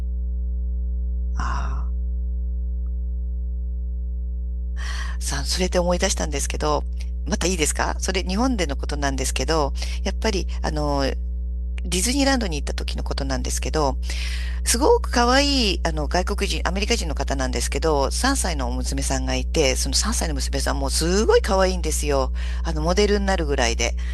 ああ、さあ、それで思い出したんですけど、またいいですかそれ、日本でのことなんですけど、やっぱり、あの、ディズニーランドに行った時のことなんですけど、すごく可愛い、あの、外国人、アメリカ人の方なんですけど、3歳の娘さんがいて、その3歳の娘さんもすごい可愛いんですよ。あの、モデルになるぐらいで。